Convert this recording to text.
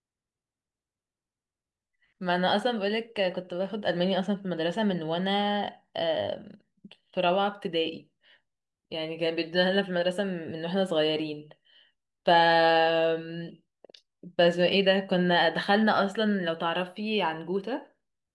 ما انا اصلا بقولك آه، كنت باخد الماني اصلا في المدرسة من وانا آه، في رابعة ابتدائي يعني كان بيدونا لنا في المدرسة من واحنا صغيرين ف بس ايه ده كنا دخلنا اصلا لو تعرفي عن جوتا